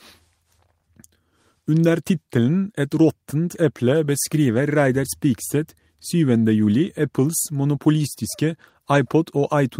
Under tittelen «Et råttent eple» beskriver Reidar Spigseth 7. juli Apples monopolistiske iPod- og